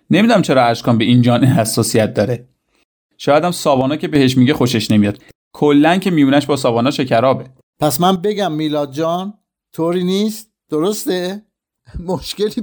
نمیدونم چرا اشکان به این جان حساسیت داره شاید هم ساوانا که بهش میگه خوشش نمیاد کلا که میونش با ساوانا شکرابه پس من بگم میلاد جان طوری نیست درسته مشکلی